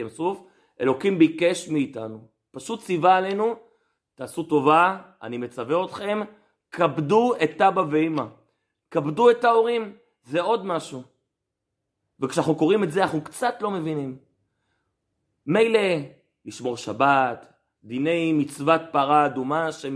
ים סוף, אלוקים ביקש מאיתנו, פשוט ציווה עלינו, תעשו טובה, אני מצווה אתכם, כבדו את אבא ואימא, כבדו את ההורים, זה עוד משהו. וכשאנחנו קוראים את זה אנחנו קצת לא מבינים. מילא לשמור שבת, דיני מצוות פרה אדומה שהם